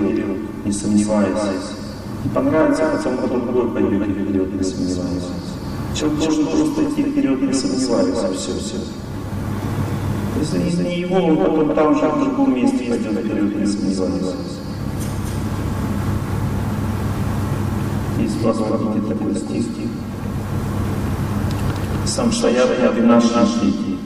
вперед не сомневаясь. И понравится, потом по другой пойдете вперед, не сомневаясь. Человек должен просто идти вперед, не сомневаясь, и все. Если не его, он потом там же, в другом месте пойдет вперед, не сомневаясь. Есть в Бхагавадгите такой стих. Самшаятма винашники,